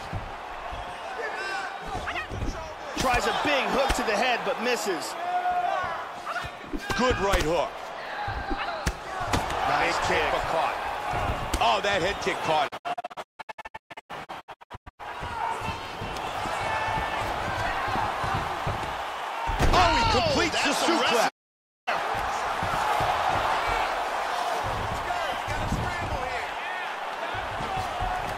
Tries a big hook to the head, but misses. Good right hook. Nice kick. caught. Oh, that head kick caught him. some suplex. wrestling